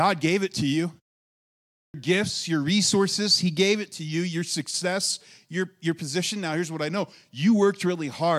God gave it to you. gifts, your resources, He gave it to you. Your success, your, your position. Now, here's what I know you worked really hard,